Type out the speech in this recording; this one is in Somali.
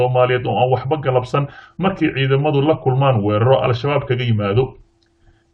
soomaaliyeed oo aan waxba galabsan markii ciidamadu la kulmaan weeraro al-shabaab kaga yimaado